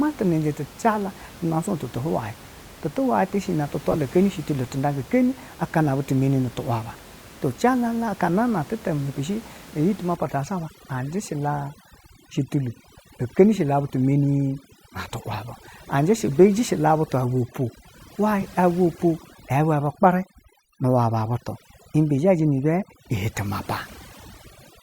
timiji ti cala ti name swo mu ti hwayi mu̱ tu̱ tu̱ huwaye shi shi tilo ti ndanga keni an kana meni mutu waba to calala akanalyi timapa zasha ba la an ji shi butu shititlo o kemi shi la mutu meni ti waba obejishila butu an ɛvwɛ opwo ɛvwɛ bu kpɛrɛ nu waba butu ibe zhajo nu ibe iyitimapa.